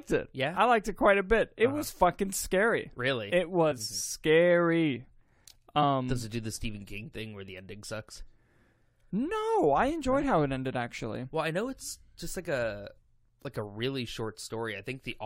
it. Yeah? I liked it quite a bit. It Uh-huh. was fucking scary. Really? It was mm-hmm. scary. Um, Does it do the Stephen King thing where the ending sucks? no, I enjoyed how it ended actually. Well, I know it's just like a like a really short story. I think the